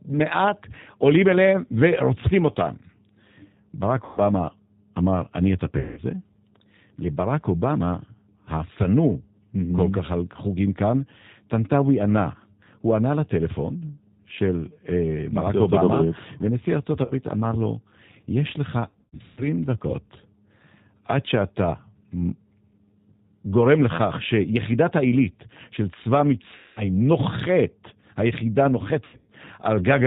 מעט עולים אליהם ורוצחים אותם. ברק אובמה אמר, אני אטפל בזה. לברק אובמה, השנוא mm-hmm. כל כך על חוגים כאן, טנטאווי ענה. הוא ענה לטלפון של אה, ברק אובמה, ונשיא ארצות הברית אמר לו, יש לך 20 דקות עד שאתה גורם לכך שיחידת העילית של צבא מצרים נוחת, היחידה נוחתת על גג